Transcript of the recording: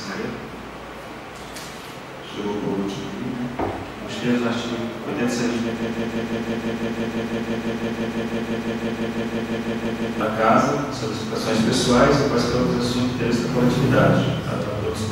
escrever? Chegou por último aqui, né? Os termos do artigo 86 do da casa, sobre explicações pessoais e quaisquer outros assuntos de interesse da coletividade. Todos tá, tá,